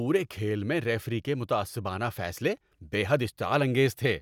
پورے کھیل میں ریفری کے متعصبانہ فیصلے بے حد اشتعال انگیز تھے۔